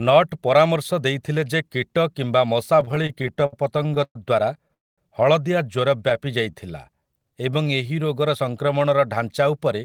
not ପରାମର୍ଶ ଦେଇଥିଲେ ଯେ କୀଟ କିମ୍ବା ମଶା ଭଳି କୀଟପତଙ୍ଗ ଦ୍ୱାରା ହଳଦିଆ ଜ୍ୱର ବ୍ୟାପି ଯାଇଥିଲା, ଏବଂ ଏହି ରୋଗର ସଂକ୍ରମଣର ଢାଞ୍ଚା ଉପରେ